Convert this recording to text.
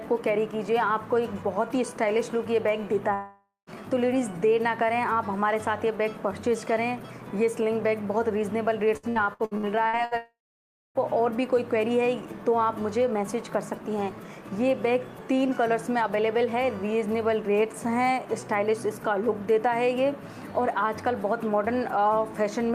को कैरी कीजिए आपको एक बहुत ही स्टाइलिश लुक ये बैग देता तो लेडीज़ देर ना करें आप हमारे साथ ये बैग परचेज़ करें ये स्लिंग बैग बहुत रीज़नेबल रेट्स में आपको मिल रहा है अगर और भी कोई क्वेरी है तो आप मुझे मैसेज कर सकती हैं ये बैग तीन कलर्स में अवेलेबल है रीज़नेबल रेट्स हैं स्टाइलिश इसका लुक देता है ये और आजकल बहुत मॉडर्न फैशन